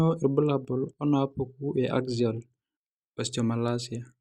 irbulabul onaapuku eAxial osteomalacia?